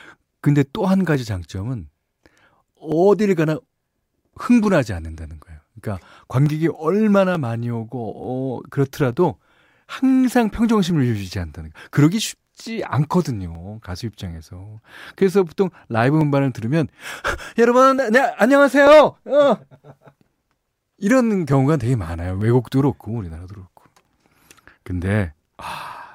근데 또 한 가지 장점은 어딜 가나 흥분하지 않는다는 거예요. 그러니까 관객이 얼마나 많이 오고 어, 그렇더라도 항상 평정심을 유지한다는 하지 거. 예요 그러기 쉽지 않거든요. 가수 입장에서. 그래서 보통 라이브 음반을 들으면 여러분 네, 네, 안녕하세요. 어. 이런 경우가 되게 많아요. 외국도 그렇고 우리나라도 그렇고. 근데 아